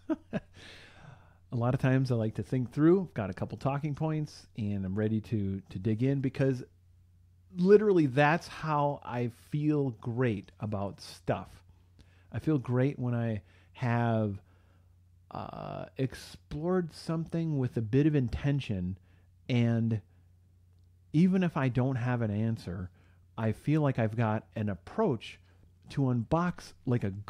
a lot of times I like to think through, I've got a couple talking points, and I'm ready to to dig in because literally that's how I feel great about stuff. I feel great when I have uh, explored something with a bit of intention, and even if I don't have an answer, I feel like I've got an approach to unbox like a good